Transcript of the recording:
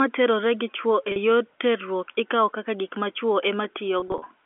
ma terore gi chwo yor terruok ikawo kaka gik ma chwo ema tiyogo.